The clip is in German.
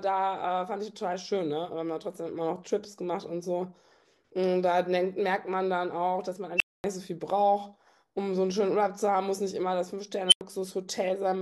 da, äh, fand ich total schön, ne? Wir haben da trotzdem immer noch Trips gemacht und so. Und da denkt, merkt man dann auch, dass man eigentlich nicht so viel braucht, um so einen schönen Urlaub zu haben, muss nicht immer das Fünf-Sterne-Luxus-Hotel sein